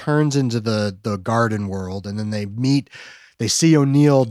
turns into the the garden world, and then they meet, they see O'Neill